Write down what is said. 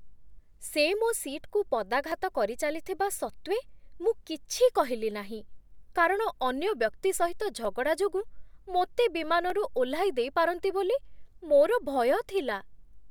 ସେ ମୋ ସିଟ୍‌କୁ ପଦାଘାତ କରିଚାଲିଥିବା ସତ୍ତ୍ୱେ ମୁଁ କିଛି କହିଲି ନାହିଁ, କାରଣ ଅନ୍ୟ ବ୍ୟକ୍ତି ସହିତ ଝଗଡ଼ା ଯୋଗୁଁ ମୋତେ ବିମାନରୁ ଓହ୍ଲାଇ ଦେଇପାରନ୍ତି ବୋଲି ମୋର ଭୟ ଥିଲା ।